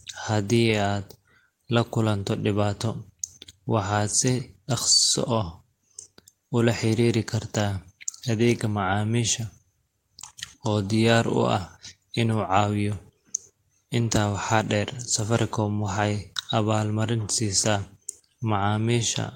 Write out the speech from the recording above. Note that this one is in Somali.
haddii aad la kulanto dhibaato, waxaad si dhakhso ah ula xiriiri kartaa adeegga macaamiisha oo diyaar u ah inuu caawiyo. Intaa waxaa dheer, Safaricom waxay abaalmarin siisaa macaamiisha